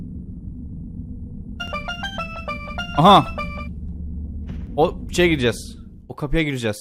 Aha. O şeye gireceğiz. O kapıya gireceğiz.